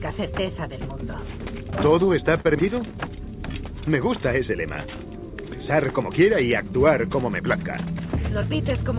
certeza del mundo. ¿Todo está permitido? Me gusta ese lema pensar como quiera y actuar como me plazca. Lo repites como